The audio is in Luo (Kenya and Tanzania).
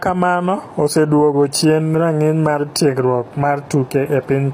kamano oseduogo chien ranginy mar tiegruok mar tuke e piny